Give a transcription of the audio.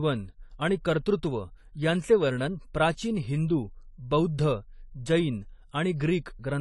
जीवन आणि कर्तृत्व यांचे वर्णन प्राचीन हिंदू, बौद्ध, जैन आणि ग्रीक